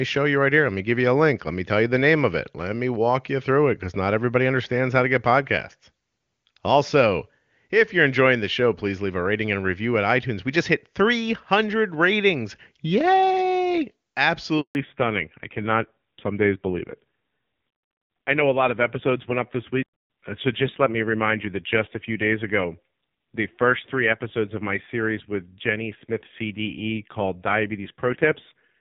me show you right here. Let me give you a link. Let me tell you the name of it. Let me walk you through it because not everybody understands how to get podcasts. Also, if you're enjoying the show, please leave a rating and review at iTunes. We just hit 300 ratings. Yay! Absolutely stunning. I cannot some days believe it. I know a lot of episodes went up this week, uh, so just let me remind you that just a few days ago, the first three episodes of my series with Jenny Smith CDE called Diabetes Pro Tips